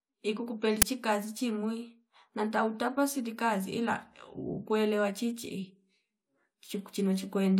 ikuku pelichi kazi chimwi nanta uta pasiliki kazi ila ukuelewa chichi chiku chino chikuendelea